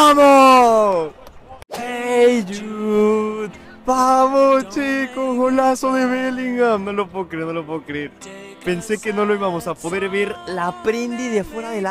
¡Vamos! ¡Hey, Jude! ¡Vamos, chicos! ¡Golazo de Bellingham! No lo puedo creer, no lo puedo creer. Pensé que no lo íbamos a poder ver. La Prindi de fuera del